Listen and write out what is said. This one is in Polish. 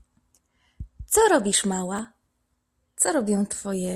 — Co robisz, mała? Co robią twoje